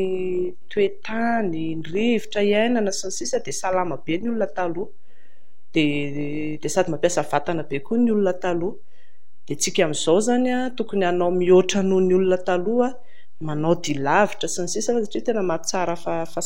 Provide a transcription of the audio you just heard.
toe-tany, ny rivotra hiainana, sy ny sisa dia salama be ny olona taloha dia sady mampiasa vatana be koa ny olona taloha, dia isika amin'izao izany tokony hanao mihoatra noho ny olona taloha, manao dia lavitra sns satria tena mahatsara